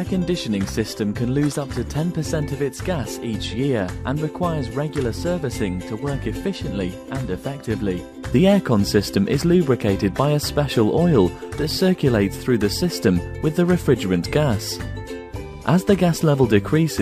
conditioning system can lose up to 10% of its gas each year and requires regular servicing to work efficiently and effectively. The aircon system is lubricated by a special oil that circulates through the system with the refrigerant gas. As the gas level decreases,